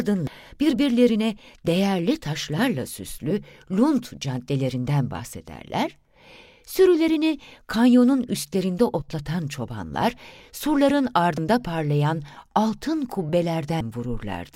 kadınlar birbirlerine değerli taşlarla süslü Lund caddelerinden bahsederler. Sürülerini kanyonun üstlerinde otlatan çobanlar surların ardında parlayan altın kubbelerden dem vururlardı.